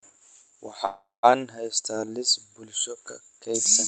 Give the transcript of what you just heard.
Waxaan haystaa liis bulsho oo kaydsan